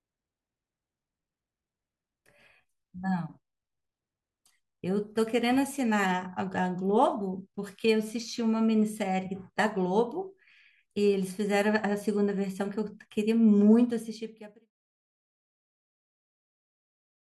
não. Eu tô querendo assinar a, a Globo porque eu assisti uma minissérie da Globo e eles fizeram a segunda versão que eu queria muito assistir, porque a primeira foi fantástica, chama Justiça, você já viu?